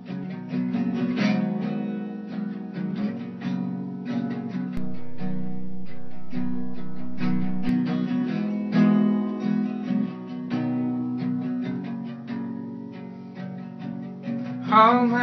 All my